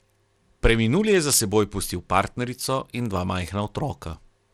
Preminuli je za seboj pustil partnerico in dva majhna otroka.